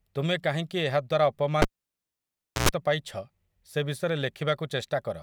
ତୁମେ କାହିଁକି ଏହା ଦ୍ୱାରା ଅପମାନ ଆଘାତ ପାଇଛ ସେ ବିଷୟରେ ଲେଖିବାକୁ ଚେଷ୍ଟା କର ।